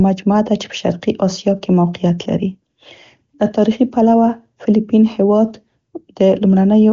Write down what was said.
مجموعه ده چې په شرقي اسیا کې موقعیت لري. له تاریخي پلوه فلیپین هیواد د لومړینو